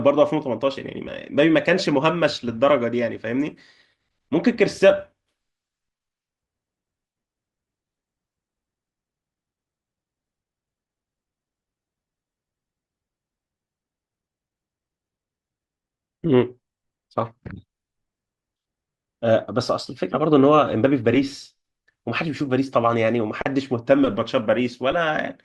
برضو 2018 يعني ما- مبابي ما كانش مهمش للدرجه دي يعني فاهمني ممكن كريستيانو امم صح آه، بس اصل الفكره برضه ان هو امبابي في باريس ومحدش بيشوف باريس طبعا يعني ومحدش مهتم بماتشات باريس ولا يعني